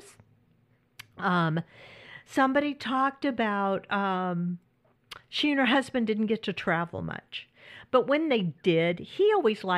Um, somebody talked about um, she and her husband didn't get to travel much. But when they did, he always